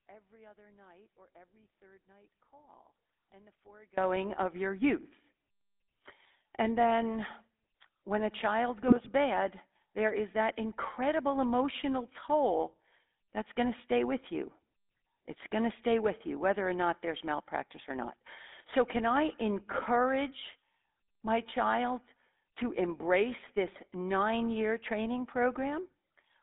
foregoing of your youth. And then when a child goes bad, there is that incredible emotional toll that's going to stay with you. It's going to stay with you, whether or not there's malpractice or not. So, can I encourage my child to embrace this nine year training program